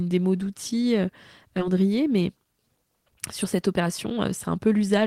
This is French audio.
une démo d'outils euh, calendrier, mais sur cette opération, euh, c'est un peu l'usage